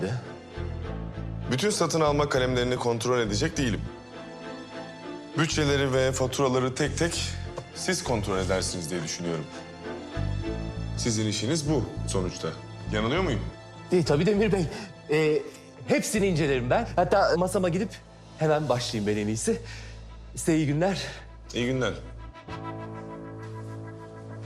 mıydı? Bütün satın alma kalemlerini kontrol edecek değilim. Bütçeleri ve faturaları tek tek siz kontrol edersiniz diye düşünüyorum. Sizin işiniz bu sonuçta. Yanılıyor muyum? E, tabii Demir Bey. E, hepsini incelerim ben. Hatta masama gidip hemen başlayayım ben en iyisi. Size iyi günler. İyi günler.